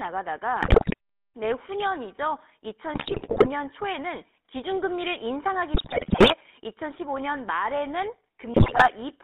줄여나가다가 내후년이죠. 2015년 초에는 기준금리를 인상하기 시작해 2015년 말에는 금리가